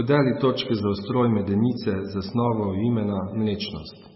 Podeli točke za ustroj medenice, zasnovo vimena, mlečnost.